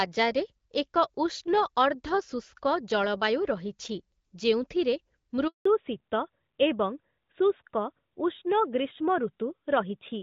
ଗାଜାରେ ଏକ ଉଷ୍ଣ ଅର୍ଦ୍ଧ ଶୁଷ୍କ ଜଳବାୟୁ ରହିଛି, ଯେଉଁଥିରେ ମୃଦୁ ଶୀତ ଏବଂ ଶୁଷ୍କ ଉଷ୍ଣ ଗ୍ରୀଷ୍ମଋତୁ ରହିଛି ।